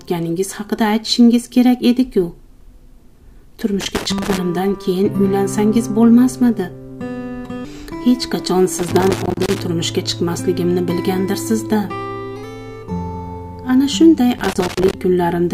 uylanayotganingiz haqida aytishingiz kerak edi-ku. Turmushga chiqqanimdan keyin uylansangiz bo'lmasmidi? Hech qachon sizdan oldin turmushga chiqmasligimni bilgandirsiz-da. Ana shunday azobli kunlarimda